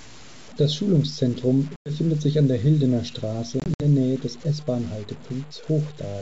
Das Schulungszentrum befindet sich an der Hildener Straße in der Nähe des S-Bahn-Haltepunkts Hochdahl.